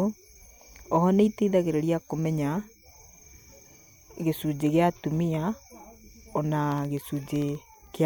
Oho nĩiteithagĩrĩria kũmenya gĩcunjĩ gĩa atumia ona gĩcunjĩ kĩa